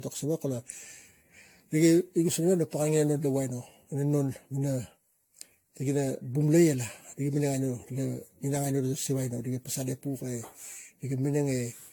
etok siva. Riga ingusinau lo pal gan ina non aino ina wonglaia la mig minang aro e gara vai tang siva ekeng mem pasal epuk e meme